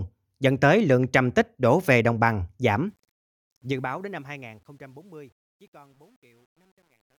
dẫn tới lượng trầm tích đổ về đồng bằng giảm. Dự báo đến năm 2040 chỉ còn 4 triệu 500 ngàn tấn